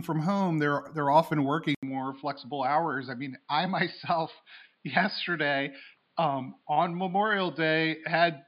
from home they're they're often working more flexible hours i mean i myself yesterday um, on Memorial Day had